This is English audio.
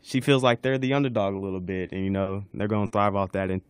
she feels like they're the underdog a little bit, and you know they're going to thrive off that and